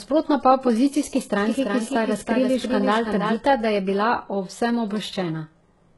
Nasprotno pa opozicijski stranki, ki sta razkrili škandal, trdita, da je bila o vsem obveščena.